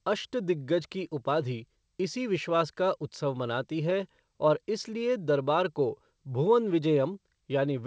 अष्टदिग्गज की उपाधि इन्हीं विश्वास का उत्सव मनाती है और इसलिए दरबार को भुवन विजयम यानि